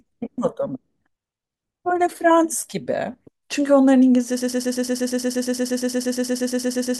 İngilizce Böyle Friends gibi. Çünkü onların İngilizcesi